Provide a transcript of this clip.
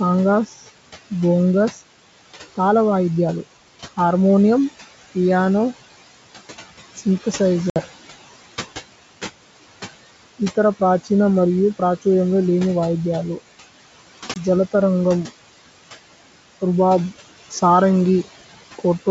Congas, bongos, ഥല വൈദ്യലു, harmonium, piano, synthesiser, ഇത്തര പ്രഛിന, മരിയു, പ്രഛുരിഅമ്, ലേനി വൈദ്യലു, ജലതരന്ഗമ്, രുബബ്, സരന്ഗി, കോത്തോ।